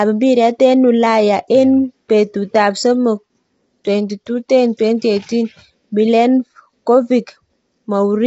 ap mpiret eng ulaya eng petut ap somok 22.10.2018.Milenkovic, Mourinho,